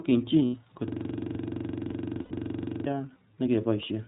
chii netien nekeboishen.